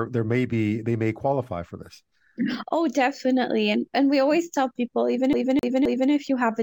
there may be they may qualify for this. Oh, definitely. And and we always tell people even if you have a